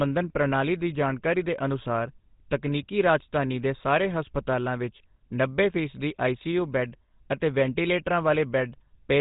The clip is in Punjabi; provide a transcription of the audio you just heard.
ਪ੍ਰਬੰਧਨ ਪ੍ਰਣਾਲੀ ਦੀ ਜਾਣਕਾਰੀ ਦੇ ਅਨੁਸਾਰ, ਤਕਨੀਕੀ ਰਾਜਧਾਨੀ ਦੇ ਸਾਰੇ ਹਸਪਤਾਲਾਂ ਵਿੱਚ ਨੱਬੇ ਫੀਸਦੀ ਆਈਸੀਯੂ ਬੈੱਡ ਅਤੇ ਵੈਂਟੀਲੇਟਰਾਂ ਵਾਲੇ ਬੈੱਡ